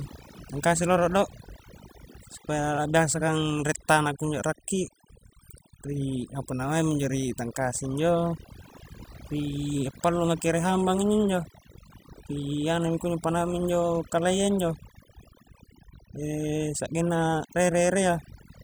tangkasi rolo do, supaya biasa kang rie tana kunjo akrakki rii ka punna maing mi ri tangkasi injo rii appalu maki ere hambang injo-njo rii anu mi kunjo panaung minjo kalayya injo sa'genna a'rere ere a